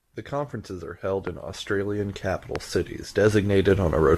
The conferences are held in Australian capital cities designated on a